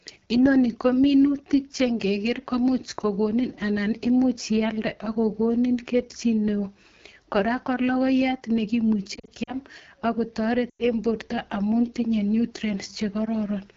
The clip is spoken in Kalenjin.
Inoni ko minutik chenge ger komuch kogonin anan much ialde akogonin keljin neo, koraa ko lokoyat nekimuche keam akotoret eng' porto amun tinyei nutrients che kororon,